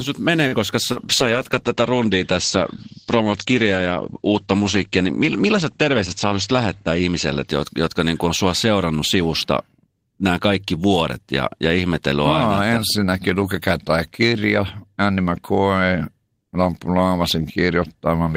sut menee, koska sä, sä jatkat tätä rundia tässä, promot kirjaa ja uutta musiikkia, niin mill, millaiset terveiset sä haluaisit lähettää ihmiselle, jotka, jotka niin kuin on sua seurannut sivusta nämä kaikki vuodet ja, ja ihmetellyt no, aina? Että... ensinnäkin lukekää tämä kirja, Annie McCoy, Lampu Laamasin kirjoittama,